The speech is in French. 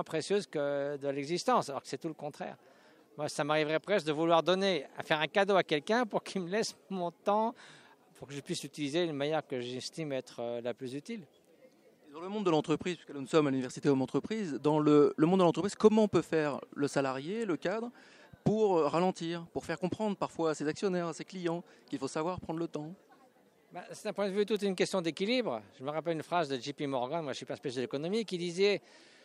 précieuse que de l'existence, alors que c'est tout le contraire. Moi, ça m'arriverait presque de vouloir donner, à faire un cadeau à quelqu'un pour qu'il me laisse mon temps, pour que je puisse l'utiliser d'une manière que j'estime être euh, la plus utile. Dans le monde de l'entreprise, puisque nous sommes à l'université Homme Entreprise, dans le, monde de l'entreprise, comment on peut faire le salarié, le cadre, pour euh, ralentir, pour faire comprendre parfois à ses actionnaires, à ses clients, qu'il faut savoir prendre le temps bah, C'est d'un point de vue toute une question d'équilibre. Je me rappelle une phrase de JP Morgan, moi je ne suis pas spécialiste d'économie, qui disait